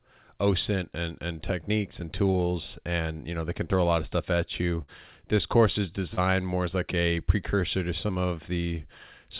OSINT and, and techniques and tools, and you know they can throw a lot of stuff at you. This course is designed more as like a precursor to some of the